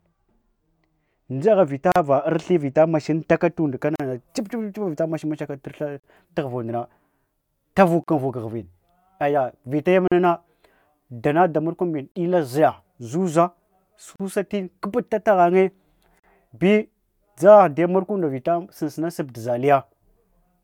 ndzagha vita va arlthe mashataka ta urnd kana jibl jibl vita masha- mashaka ta arthana ta ghva lerula na ta vukan vuk ghvin aya vita yanna danada marakalambin dile zazuza sutz tin kubuta tashanyabi dzaha nduya marakumlavita sasina spata zhachiya